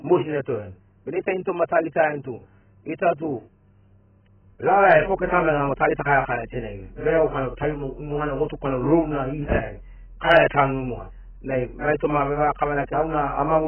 mogesina getoreani bena gita initoma ta tagitaiani tu gita tu lala e foketa mo ta gita karakaraiagiani senagina veregaukana tarima nugana kotukana roruna gegitaiani karai getanuni moga nai ma toma vevakavana kekei au na amaguri